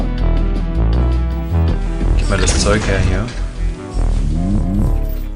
Gib mal das Zeug her hier.